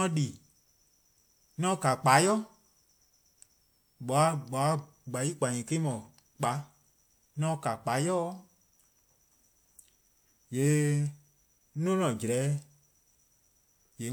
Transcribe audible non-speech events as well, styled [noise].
di, :mor kan :kpan 'i [hesitation] 'moeh-a 'nyne-' :kpa :nyne me-: 'de kpan 'i-', :mor 'on kan kpan 'i, :yee' 'on 'duo: 'an 'jlehn-' :yee'